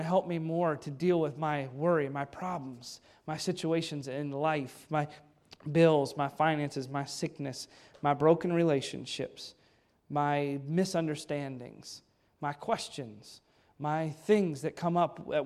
to help me more to deal with my worry, my problems, my situations in life, my bills, my finances, my sickness, my broken relationships, my misunderstandings, my questions, my things that come up at